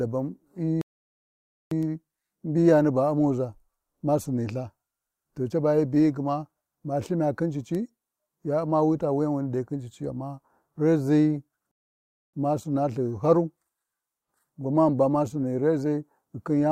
daban, hyi mbuyani ba U’mmuʒa, ma suniLtha, cici ba hyi gma maLthina khin cici, ya Umma wita wuyan wani khin cici amma reʒi ma SinaLhu ɗi haru, gwamani ba ma sini reʒai, yani